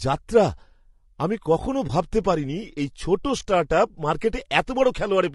যাত্রা! আমি কখনও ভাবতে পারিনি এই ছোট স্টার্টআপ মার্কেটে এত বড় খেলোয়াড়ে